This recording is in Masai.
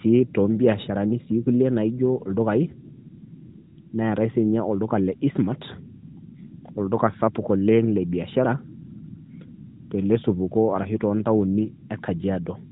sii toombiasharani kulie naijo ildukai neetae sininye olduka le eastmart oluka sapuk oleng lebiashara telesupuko ashu toontaoni ekajiado.